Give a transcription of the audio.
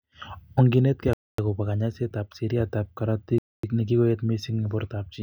Onginetkei akobo kanyoiset ab seriat ab korotik ne kikoyet missing eng borto ab chi